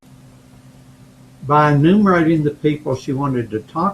By enumerating the people she wanted to talk